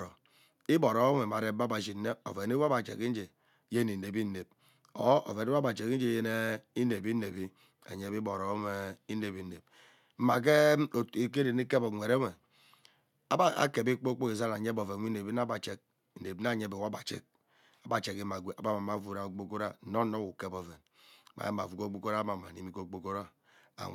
iboronwe mme arembe abe ashin nne ovenebe abe ajeckhi ijee yene inep inep or oven ebe, abe ajei jee yene inep inep, aye bee iboro nwe inevi inep. Mma ghee aeea deen otu ikep nwet uwe, ebe akep kpoo kpok izan ayebe ovenwe iwevi nne ebe jeck inep mme ayebe we ebe jeck. Ebe ajeime agwee ebe amangme avuu rai ogbogova mme ono we ukep oven amang me animi gogbogora